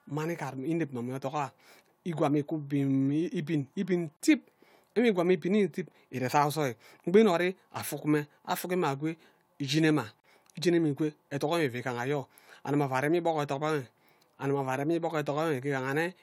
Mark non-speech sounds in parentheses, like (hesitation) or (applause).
(hesitation) ineb mma mme ethok ikwa mme iku bim ibin ibin tip enwe ikwa mme ibini enwe ire saga ozoi ofuk mme afuki mme akwe iyinne mma ethok enwe ifi igaha anyo aka arem ikpo ethok amina ava arem ikpok ethok anyo nge igaha nne